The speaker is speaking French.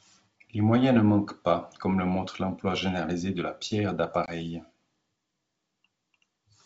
Les moyens ne manquent pas comme le montre l'emploi généralisé de la pierre d'appareil.